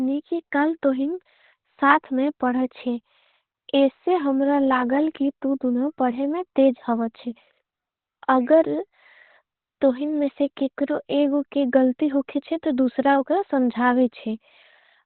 रहनी कि कल तोहिंग साथ में पढ़ाच्ये। इससे हमरा लागल कि तू दूनों पढ़े में तेज हवाच्ये। अगर तोहिंग मेंसे केकरो एगो के गल्ती होखेच्ये। तो दूसरा उकरा समझावेच्ये